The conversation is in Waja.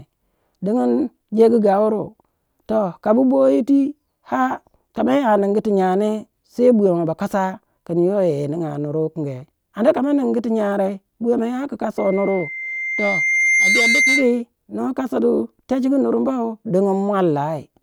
Dingin jegu geuru. Toh ka bu boyiti, koma ya ningu ti nya ne sei buya mou bakasa ki yei ninga nur wukange amda koma ningu ti nyai rei buya mou ya ku kasou nuri. Toh a jor dikingi noh kasigu techugu nurba dingin muan lai